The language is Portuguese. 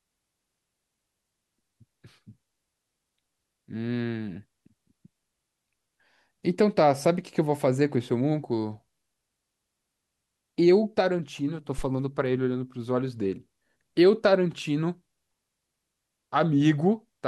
Hum. Então tá, sabe o que que eu vou fazer com esse homúnculo? Eu, Tarantino, tô falando pra ele olhando pros olhos dele. Eu, Tarantino, amigo,